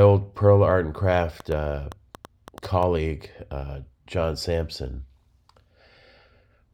old Pearl Art and Craft uh, colleague, uh, John Sampson.